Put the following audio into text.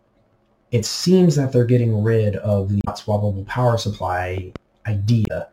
it seems that they're getting rid of the hot swappable power supply idea